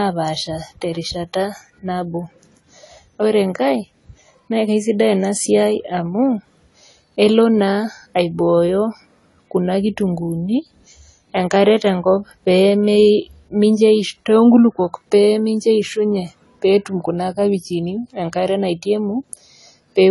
naapasha terishata nabo. Ore enkae naa kaisidai ena siai amu elo naa aibooyo kuna kitunkuuni enkare toonkulupuok pee misho eishunye pee etum kuna kitunkuuni enkare naitemu pee